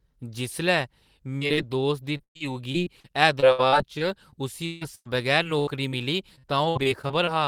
जिसलै मेरे दोस्तै दी धीऊ गी हैदराबाद च उस्सी दस्से बगैर नौकरी मिली तां ओह् बेखबर हा।